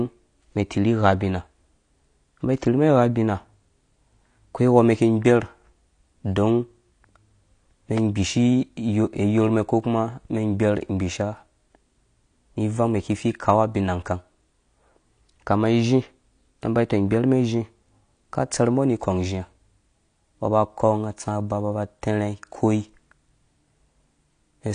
mɛn tirhi gha ubina ba tirhi mɛn gha bima akwai wɔ mɛn ki gbɛr don mɛn gbishi iyɔr mɛn ko kuma mɛn gbɛr igisha ni ivang mɛn vil kau abin na kang kama izhi mɛm ba tɔng gber mɛn izhi ka tser mbɔ ni kɔng izhi mbɔ ba kɔng tsa ba ba ba tɛrɛ gɛ koi mɛn